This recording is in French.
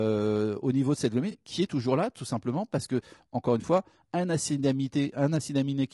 euh, au niveau de cette globine qui est toujours là, tout simplement parce que, encore une fois, un acide, un acide aminé qui